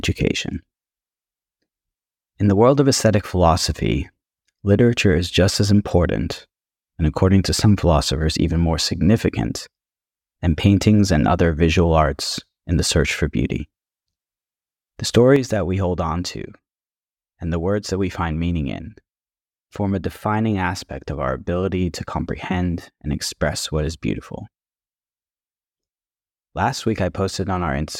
Education. In the world of aesthetic philosophy, literature is just as important, and according to some philosophers, even more significant, than paintings and other visual arts in the search for beauty. The stories that we hold on to, and the words that we find meaning in, form a defining aspect of our ability to comprehend and express what is beautiful. Last week, I posted on our